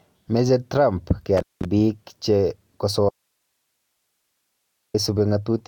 Meche Trump kenam biik che kosoani maisubi ng'atutik